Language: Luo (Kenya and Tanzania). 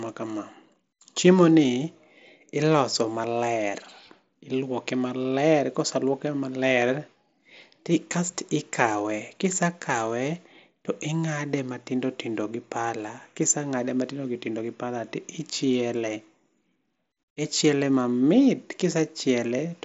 ka ma, chiemo ni ilose maler, iluoke maler, kose luoke maler ti kasto ikawe kise kawe to ing'ade ma tindo tindo gi pala kise ng'ade matindotindo gi pala, asto ichiele mamit kisechiel to